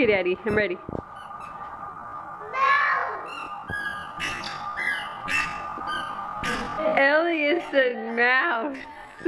Daddy, I'm ready. Mouse! Elliot said mouse.